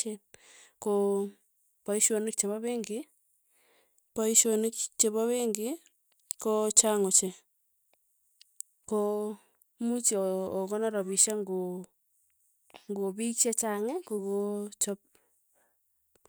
ko paishonik chepa penki, paishonik chepa penki ko chaang ochei, ko muuch o- okonor rapishek ng'o ng'o piik chechang kokochap